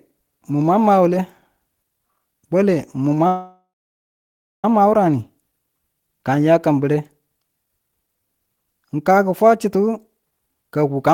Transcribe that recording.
mun ma wule bwele mun ma wurani kan ya kambire, n kaan kifwa chutuwu ka ki ka